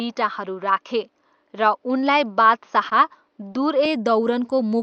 बिटाहरू राखे र उनलाई बादशाह, दुर ए दौरनको